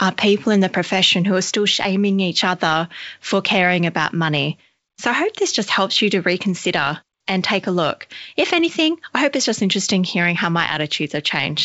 uh, people in the profession who are still shaming each other for caring about money. So I hope this just helps you to reconsider and take a look. If anything, I hope it's just interesting hearing how my attitudes have changed.